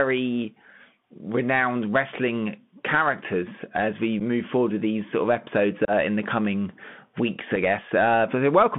very renowned wrestling characters as we move forward with these sort of episodes uh, in the coming weeks, I guess. Uh, but welcome,